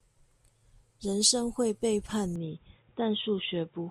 人生會背叛你，但數學不